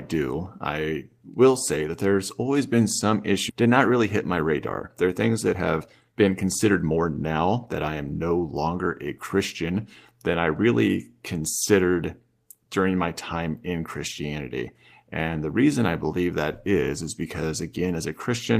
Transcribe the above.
do, I will say that there's always been some issues did not really hit my radar. There are things that have been considered more now that I am no longer a Christian than I really considered during my time in Christianity. And the reason I believe that is, is because again, as a Christian,